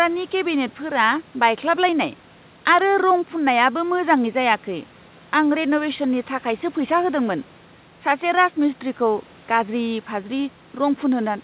संग्रानि केबिनेटफोरा बायख्लाबलायनाय, आरो रं फुन्नायाबो मोजाङै जायाखै। आं रेन'वेशननि थाखायसो फैसा होदोंमोन, सासे राजमिस्त्रीखौ गाज्रि फाज्रि रं फुनहोनो